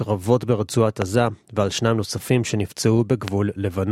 בקרבות ברצועת עזה ועל שניים נוספים שנפצעו בגבול לבנון.